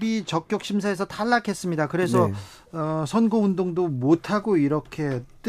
적격 심사에서 탈락했습니다. 그래서 네. 어, 선거 운동도 못하고 이렇게